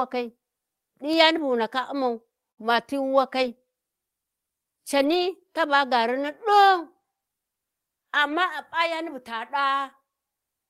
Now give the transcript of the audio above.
wuwakai, ɗin, yani bu wu ndaka u'mau, ma ti wuwakai cani taba gaari ni ɗin, amma a p'a yani bu ta ɗaa